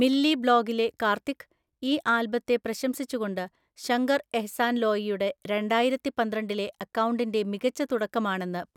മില്ലിബ്ലോഗിലെ കാർത്തിക്, ഈ ആൽബത്തെ പ്രശംസിച്ചുകൊണ്ട് ശങ്കർ എഹ്സാൻ ലോയിയുടെ രണ്ടായിരത്തിപന്ത്രണ്ടിലെ അക്കൗണ്ടിൻ്റെ മികച്ച തുടക്കമാണെന്ന്